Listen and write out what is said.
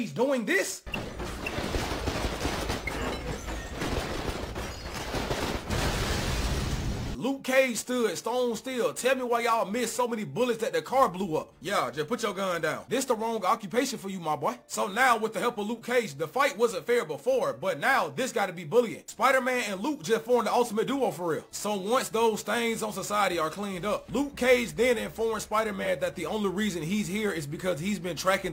doing this? Luke Cage stood stone still. Tell me why y'all missed so many bullets that the car blew up. Yeah, just put your gun down. This the wrong occupation for you, my boy. So now with the help of Luke Cage, the fight wasn't fair before, but now this gotta be bullying. Spider-Man and Luke just formed the ultimate duo for real. So once those stains on society are cleaned up, Luke Cage then informed Spider-Man that the only reason he's here is because he's been tracking